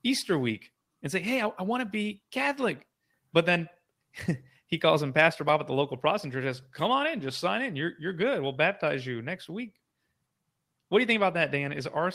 Easter week and say, Hey, I, I want to be Catholic? But then he calls him Pastor Bob at the local prosecutor. Says, "Come on in, just sign in. You're you're good. We'll baptize you next week." What do you think about that, Dan? Is